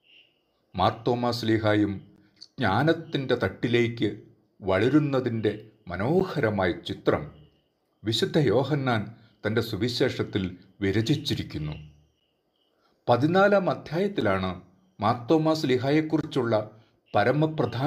മാർത്തോമാ സ്ലീഹായും ജ്ഞാനത്തിൻ്റെ തട്ടിലേക്ക് വളരുന്നതിൻ്റെ മനോഹരമായ ചിത്രം വിശുദ്ധ യോഹന്നാൻ തൻ്റെ സുവിശേഷത്തിൽ വിരചിച്ചിരിക്കുന്നു പതിനാലാം അധ്യായത്തിലാണ് മാർത്തോമാസ് ലിഹായെക്കുറിച്ചുള്ള പരമപ്രധാനമായ